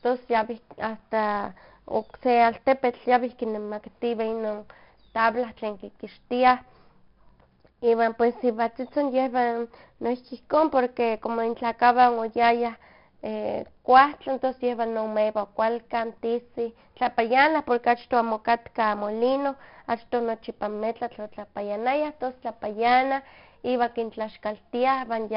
tos yawih asta okse altepetl yawih kinemakatiweh inon tabla tlen kikixtiah. Iwan pues siwatzitzin noihki ihkon, porque como intlakawan oyayah kuawtlan, tos yehwan no mewah okkualkan tisih, tlapayanah porque achtoh amo okatka molino, achtoh nochi ipan metlatl otlapayanayah, tos tlapayanah iwan kintlaxkaltiah iwan